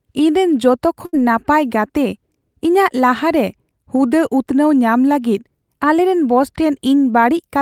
ᱤᱧᱨᱮᱱ ᱡᱚᱛᱚᱠᱷᱚᱱ ᱱᱟᱯᱟᱭ ᱜᱟᱛᱮ ᱤᱧᱟᱹᱜ ᱞᱟᱦᱟᱨᱮ ᱦᱩᱫᱟᱹ ᱩᱛᱱᱟᱹᱣ ᱧᱟᱢ ᱞᱟᱹᱜᱤᱫ ᱟᱞᱮᱨᱮᱱ ᱵᱚᱥ ᱴᱷᱮᱱ ᱤᱧ ᱵᱟᱹᱲᱤᱡ